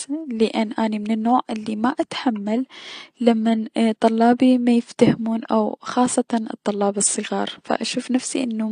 لأن اني من النوع الي ما اتحمل لمن طلابي ميفتهمون او خاصتا الطلاب الصغار فأشوف نفسي انو